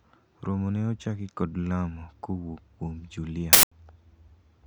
romo ne ochaki kod lamo kowuok kuom Julia